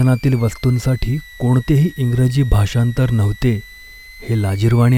वस्तूंसाठी कोणतेही इंग्रजी भाषांतर नव्हते हे लाजिरवाणे